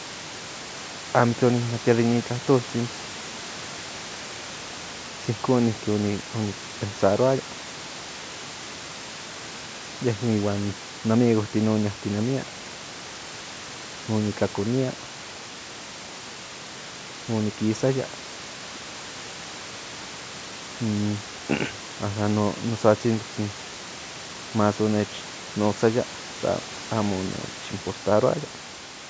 amo o nik matia den ni tlatoltsin inkon niki o nik pensaroaya ye ihuan amigotin o niatinemia o ni tlakonia o nikisaya axan no soatzintli más o nech notsaya amo o nech importaroaya